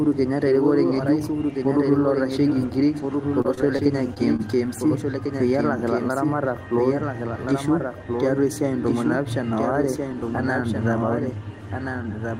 Eipotuo ooraisi Uhuru Kenyatta erikore ng'eejuk oltururu loitasheki nkirik to losho le Kenya (KMC) peyie elak ilaramatak loo ng'ishuu tiatu isaai ndomoni naapishana o aare enaa nitabauni.